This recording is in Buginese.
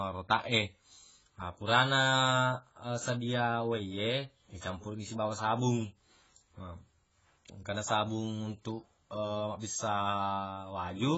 marotaq e. Na furana sadia uwaiye icampuruq ni sibawa sabung, engkana sabung untuq mabbissa waju